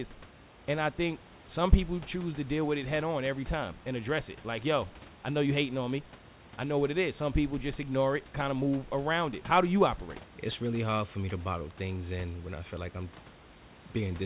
And I think some people choose to deal with it head on every time and address it. Like, yo, I know you hating on me. I know what it is. Some people just ignore it, kind of move around it. How do you operate? It's really hard for me to bottle things in when I feel like I'm being